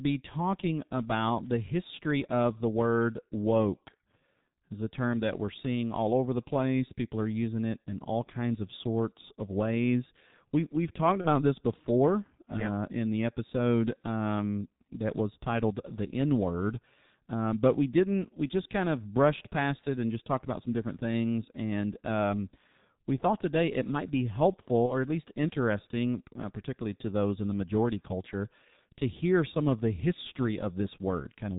be talking about the history of the word woke. It's a term that we're seeing all over the place. People are using it in all kinds of sorts of ways. We we've talked this before yeah. uh, in the episode um, that was titled "The N Word," um, but we didn't. We just kind of brushed past it and just talked about some different things and. Um, we thought today it might be helpful or at least interesting, uh, particularly to those in the majority culture, to hear some of the history of this word, kind of